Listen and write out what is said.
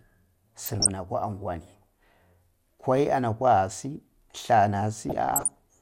sir mina kwa angwa ni kwai ana kwa ana sin la nasi ah